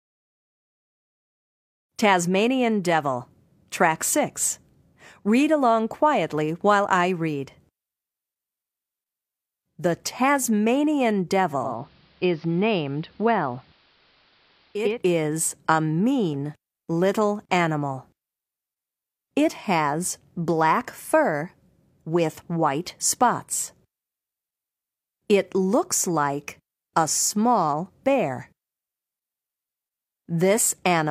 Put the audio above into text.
Tasmanian Devil, Track 6. Read along quietly while I read. The Tasmanian devil is named well. It is a mean little animal. It has black fur with white spots. It looks like a small bear. This